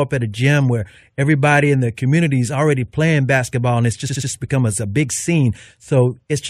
up at a gym where everybody in the community is already playing basketball, and it's just become a, a big scene. So it's